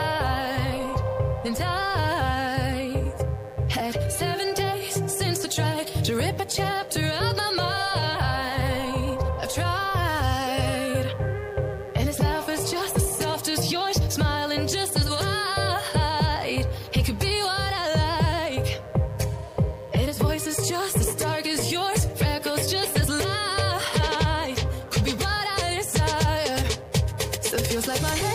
to rip a chapter out my mind. I've tried, and his laugh was just as soft as yours, smiling just as wide. He could be what I like, and his voice is just as dark as yours, freckles just as light. Could be what I desire. So it feels like my